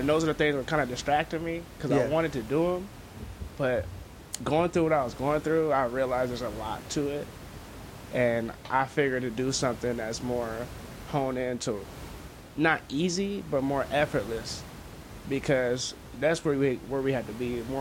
those are the things that were kind of distracting me because yeah. I wanted to do them. But going through what I was going through, I realized there's a lot to it. And I figured to do something that's more honed into not easy, but more effortless because that's where we where we had to be more